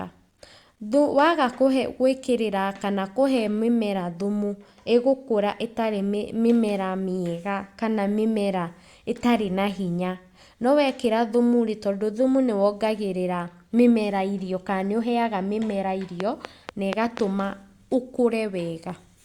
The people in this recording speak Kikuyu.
Waga gũĩkĩrĩra kana kũhe mĩmera thumu, ĩgũkũra ĩtarĩ mĩmera mĩega kana mĩmera ĩtarĩ na hinya. No wekĩra thumu rĩ, tondũ thumu nĩ wongagĩrĩra mĩmera irio kana nĩ ũheaga mũmera irio na ĩgatũma ĩkũre wega.